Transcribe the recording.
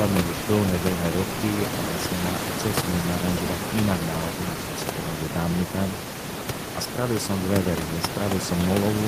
už dlhé, dlhé roky a vlastne na, chcel som ju naranžovať inak na album, už som si povedal, že dám ju tam. A spravil som dve verzie, spravil som Molovu